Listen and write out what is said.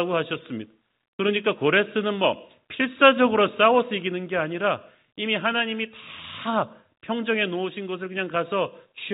하셨습니다. 그러니까 고레스는 뭐 필사적으로 싸워서 이기는 게 아니라 이미 하나님이 다 평정해 놓으신 곳을 그냥 가서